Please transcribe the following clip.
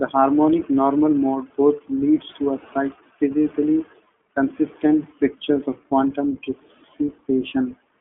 The harmonic normal-mode bath leads to a physically consistent picture of quantum dissipation.